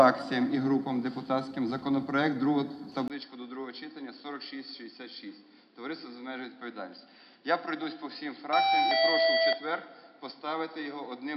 фракціям і групам депутатським законопроект другу табличку до другого читання 4666. Товариство з межі відповідальності. Я пройдусь по всім фракціям і прошу в четвер поставити його одним